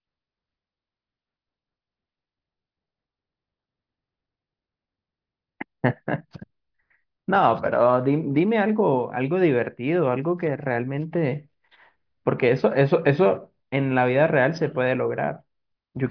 No, pero di- dime algo, algo divertido, algo que realmente, porque eso, eso, eso en la vida real se puede lograr. Yo